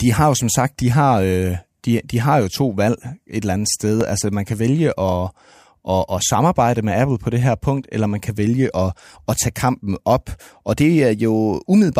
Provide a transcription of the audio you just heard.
de har jo som sagt, de har, øh, de, de har jo to valg et eller andet sted. Altså, man kan vælge at og, og samarbejde med Apple på det her punkt, eller man kan vælge at, at tage kampen op. Og det er jo umiddelbart